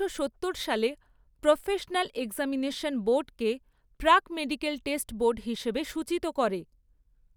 সত্তর সালে, professional examination বোর্ডকে প্রাক মেডিকেল টেস্ট বোর্ড হিসেবে সূচিত করে।